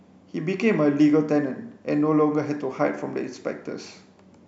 he became a legal tenant and no longer had to hide from the inspectors